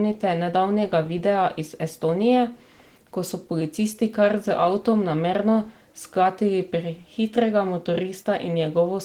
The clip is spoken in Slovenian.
nedavnega videa iz Estonije, ko so policisti kar z avtom namerno sklatili prehitrega motorista in njegovo